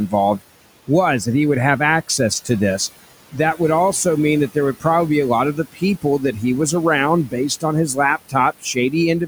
involved, was that he would have access to this. That would also mean that there would probably be a lot of the people that he was around based on his laptop, shady